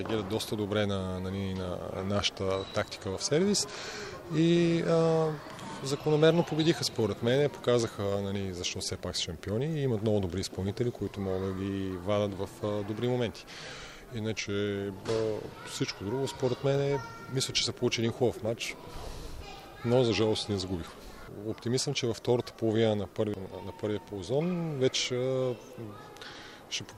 реагират доста добре на, на, на нашата тактика в сервис и а, закономерно победиха според мен, показаха нали, защо все пак са шампиони и имат много добри изпълнители, които могат да ги вадат в а, добри моменти. Иначе а, всичко друго според мен е, мисля, че се получи един хубав матч, но за жалост не загубихме. Оптимист съм, че във втората половина на първия, на първия ползон вече ще